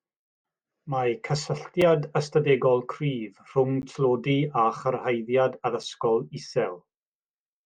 Mae cysylltiad ystadegol cryf rhwng tlodi a chyrhaeddiad addysgol isel